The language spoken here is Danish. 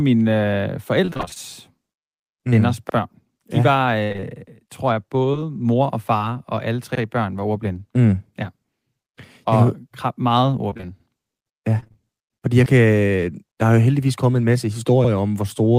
mine øh, forældres mm. venners børn, de ja. var, øh, tror jeg, både mor og far og alle tre børn var ordblinde. Mm. Ja. Og jeg... meget ordblinde. Fordi jeg kan, der er jo heldigvis kommet en masse historier om, hvor store